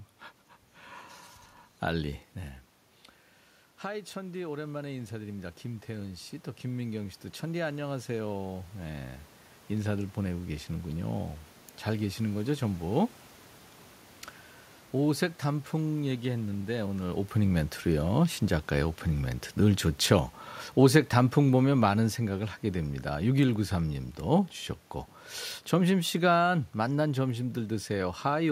알리. 네. 하이 천디 오랜만에 인사드립니다. 김태은 씨, 또 김민경 씨도 천디 안녕하세요. 네. 인사들 보내고 계시는군요. 잘 계시는 거죠, 전부? 오색 단풍 얘기했는데 오늘 오프닝 멘트로요. 신작가의 오프닝 멘트. 늘 좋죠. 오색 단풍 보면 많은 생각을 하게 됩니다. 6193님도 주셨고. 점심시간 만난 점심들 드세요. 하이